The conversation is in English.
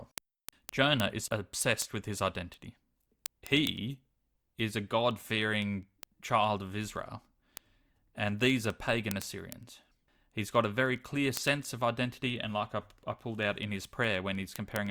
Jonah is obsessed with his identity. He is a God fearing child of Israel, and these are pagan Assyrians. He's got a very clear sense of identity, and like I, I, pulled out in his prayer when he's comparing